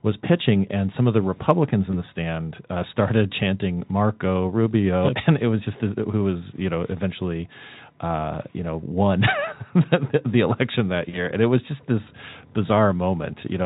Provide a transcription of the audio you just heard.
was pitching, and some of the Republicans in the stand uh, started chanting Marco Rubio, and it was just this who was you know eventually uh, you know, won the, the, election that and it was just this bizarre moment, you know,